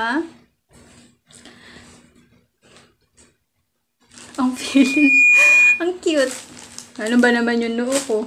Ang feeling. Ang cute. Ano ba naman yung noo ko?